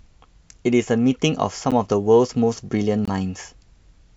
it is a meeting of some of the world's most brilliant minds